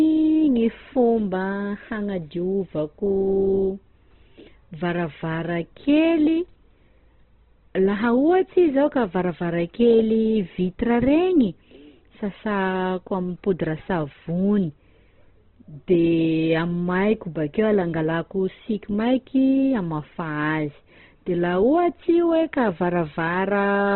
gny fomba hagnadiovako varavarankely: laha ohatsy i zao ka varavarankely vitra regny, sasako amy poudra savony de amaiko bakeo, al- angalako siky maiky amafaha azy, de laha ohatsy i hoe ka varavara